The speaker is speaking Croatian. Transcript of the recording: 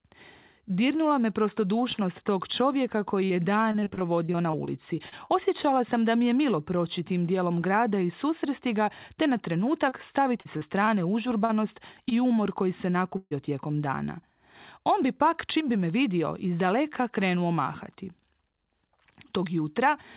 Dirnula me prostodušnost tog čovjeka koji je dane provodio na ulici. Osjećala sam da mi je milo proći tim dijelom grada i susresti ga, te na trenutak staviti sa strane užurbanost i umor koji se nakupio tijekom dana. On bi pak, čim bi me vidio, iz daleka krenuo mahati. Tog jutra